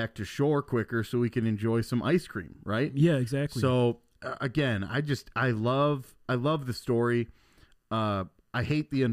back to shore quicker so we can enjoy some ice cream, right? Yeah, exactly. So uh, again, I just I love I love the story. Uh, I hate the